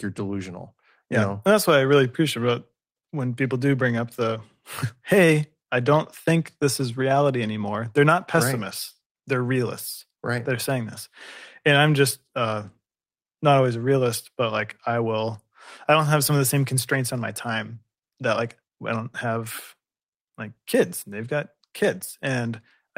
you're delusional. You yeah. Know? And that's what I really appreciate about when people do bring up the, hey, I don't think this is reality anymore, they're not pessimists, right. they're realists. Right. They're saying this. And I'm just uh, not always a realist, but like I will, I don't have some of the same constraints on my time that like I don't have like kids. They've got kids. And